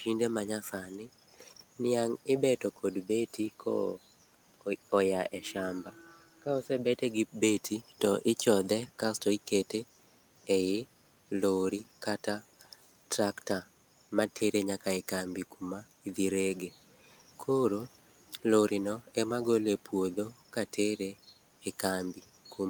mashinde manyasani , niang ibeto kod beti ka oya e shamba, kosebete gi beti to ichodhe asto ikete e lori kata tractor matere nyaka e kambi kama idhi rege, koro lorino ema gole e puodho katere e kambi kama